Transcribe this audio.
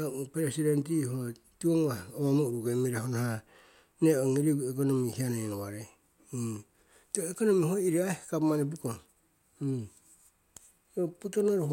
president yii ho tiwo ghawah gung awamo urukuii ho hia naaha ne ongi riku economy hia noii gawarie. Tiko economy ho iri gapmani pokong. Ho putono ruho